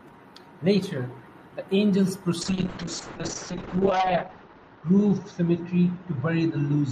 Later, the Angels proceed to the Sequoia Grove cemetery to bury the Loser.